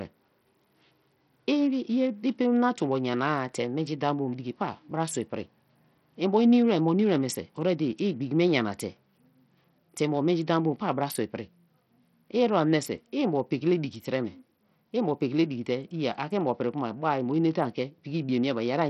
i bem bem na tombo nyana te menji idan-bo diki pa bra sua pri imbo i̎ nimi wer, mbo nimb wer meniso already igbiki me i nyana te te mbo menji dan-bo pa brasua pri, i eveba menso i mbo pe kele diki tre-me, mbo pekele diki te; i yea a ke mbo pri te ba mbo ine te an ke piki ibiye mie ba, ai